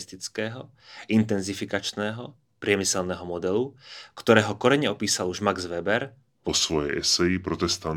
kapitalistického, intenzifikačného, priemyselného modelu, ktorého korene opísal už Max Weber vo svojej eseji Protestantská